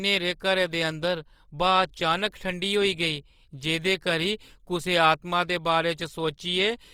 न्हेरे घरै दे अंदर ब्हा अचानक ठंडी होई गेई, जेह्दे करी कुसै आतमा दे बारे च सोचियै